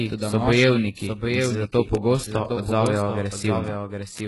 Toda moški so bojevniki in se zato pogosto odzovejo agresivno.